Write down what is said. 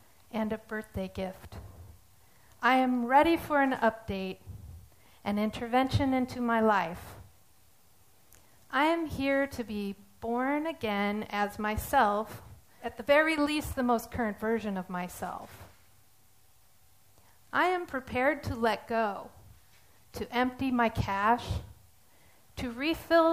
and a birthday gift. I am ready for an update, an intervention into my life. I am here to be born again as myself, at the very least, the most current version of myself. I am prepared to let go, to empty my cache, to refill